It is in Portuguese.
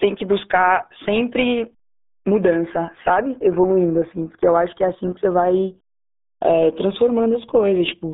têm que buscar sempre mudança, sabe? Evoluindo, assim. Porque eu acho que é assim que você vai é, transformando as coisas, tipo,